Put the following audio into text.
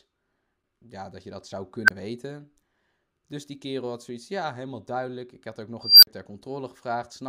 ja, dat je dat zou kunnen weten. Dus die kerel had zoiets, ja, helemaal duidelijk. Ik had ook nog ter controle gevraagd. Snap